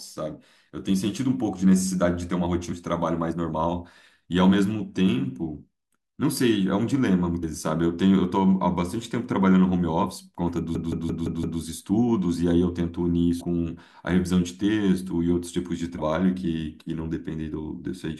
sabe? Eu tenho sentido um pouco de necessidade de ter uma rotina de trabalho mais normal. E, ao mesmo tempo. Não sei, é um dilema muitas vezes, sabe? Eu tenho, eu tô há bastante tempo trabalhando no home office por conta dos estudos, e aí eu tento unir isso com a revisão de texto e outros tipos de trabalho que, que não dependem do, de eu sair de